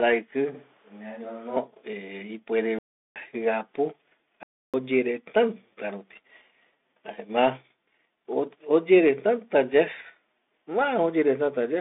ñañono eh ipuere jiapu oyere täta rupi, jaema oyere täta yae ma oyere täta